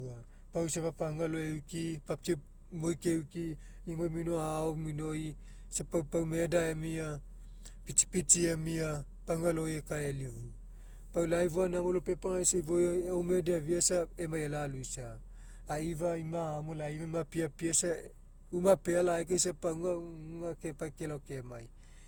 Pau isafa pagua alogai euki papiau imoi keuki imoi mino agao aua minoi isa pau pau murder emia pitsi pitsi emia. Pagua aloi ekae elifu. Pau live one ag oi lopea pagai isa ifo gae homemade eafia isa emai elao loisa aifa ima agaomo lai ima apieapie isa una oea lai kai sa pagua ugugai keapai kelao kemai.